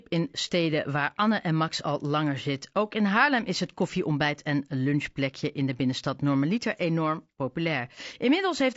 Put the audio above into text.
in steden waar Anne en Max al langer zit. Ook in Haarlem is het koffieontbijt en lunchplekje in de binnenstad normaliter enorm populair. Inmiddels heeft